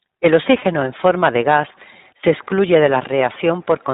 El oxígeno en forma de gas se excluye de la reacción por